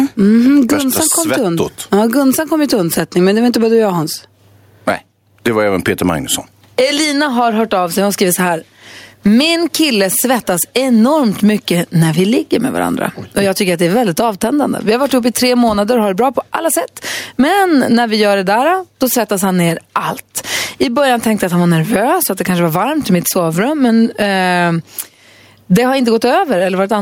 mm Gunsan, kom till und- ja, Gunsan kom till undsättning, men det var inte bara du och jag Hans. Nej, det var även Peter Magnusson. Elina har hört av sig, hon skriver så här. Min kille svettas enormt mycket när vi ligger med varandra. Och jag tycker att det är väldigt avtändande. Vi har varit ihop i tre månader och har det bra på alla sätt. Men när vi gör det där, då svettas han ner allt. I början tänkte jag att han var nervös och att det kanske var varmt i mitt sovrum. Men eh, det har inte gått över eller varit